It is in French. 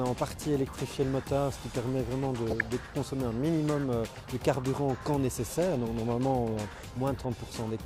a en partie électrifié le moteur, ce qui permet vraiment de, consommer un minimum euh, de carburant quand nécessaire, donc normalement moins de 30% des